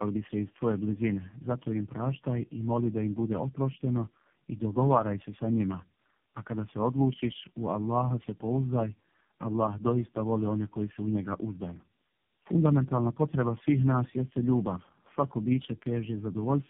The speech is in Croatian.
bi se iz tvoje blizine. Zato im praštaj i moli da im bude oprošteno i dogovaraj se sa njima. A kada se odlučiš, u Allaha se pouzdaj, Allah doista voli one koji se u njega uzdaju. Fundamentalna potreba svih nas jeste ljubav. Svako biće teži zadovoljstvu